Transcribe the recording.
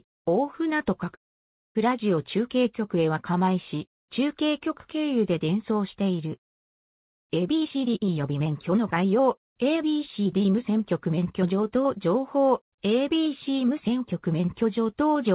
大船渡各ラジオ中継局へは釜石、中継局経由で伝送している。ABCDE 予備免許の概要、ABCD 無線局免許上等情報、ABC 無線局免許上等情